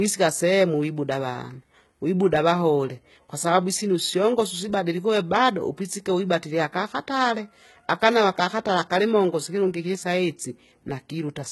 Wisika sehemu ibuda avana, wibuda avahole kwasababu isinu syongosu sibadilikwe bado upisike wibati lyakakatale! akanava kakatala kalimongosu ikilungi ikisaisi nakiluta